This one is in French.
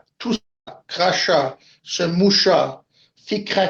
toussa, cracha, se moucha, fit craquer